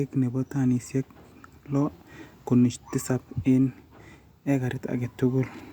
nebo tanisiek 6.9 eng' ekarit age tugul.